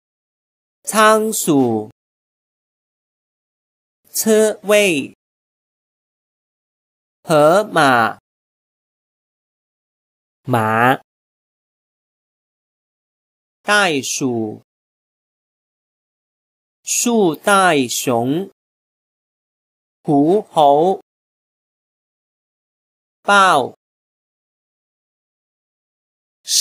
仓鼠、刺猬、河马、马、袋鼠。树袋熊、狐猴、豹、